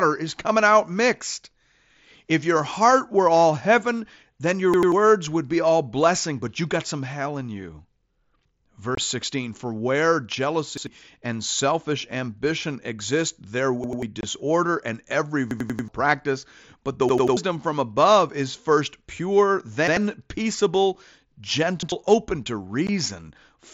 is coming out mixed. If your heart were all heaven, then your words would be all blessing, but you got some hell in you. Verse 16 For where jealousy and selfish ambition exist, there will be disorder and every vile practice. But the wisdom from above is first pure, then peaceable, gentle, open to reason,